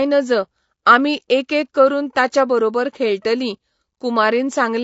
नजं, आमी एकएक करून ताच्या बरोबर खेळटली, कुमारीन सांगलें.